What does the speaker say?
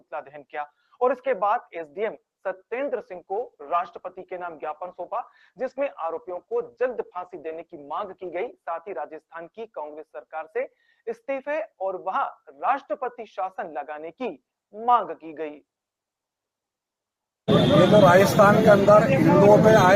पुतला दहन किया और इसके बाद एसडीएम सत्येंद्र सिंह को राष्ट्रपति के नाम ज्ञापन सौंपा जिसमें आरोपियों को जल्द फांसी देने की मांग की गई साथ ही राजस्थान की कांग्रेस सरकार से इस्तीफे और वहां राष्ट्रपति शासन लगाने की मांग की गई ये तो राजस्थान के अंदर हिंदुओं पे आए